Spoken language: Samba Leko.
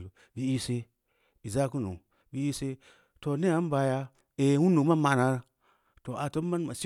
buu ī’ sel, ī za’ ƙun zong bi ī see, too nee n baa ya, ehh wundu man ma’re, too aa n ban